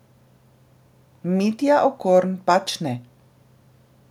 Mitja Okorn pač ne.